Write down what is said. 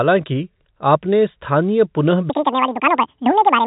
हालाँकि, आपने स्थानीय पुनः बिक्री करने वाली दुकानों पर ढूँढने के बारे